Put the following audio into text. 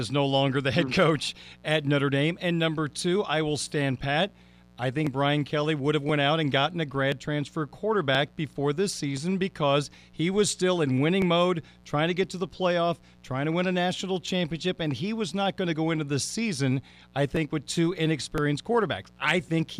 is no longer the head hmm. coach at Notre Dame. And number two, I will stand pat I think Brian Kelly would have went out and gotten a grad transfer quarterback before this season because he was still in winning mode, trying to get to the playoff, trying to win a national championship, and he was not going to go into the season, I think, with two inexperienced quarterbacks. I think